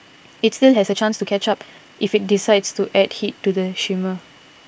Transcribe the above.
it still has a chance to catch up if it decides to add heat to the simmer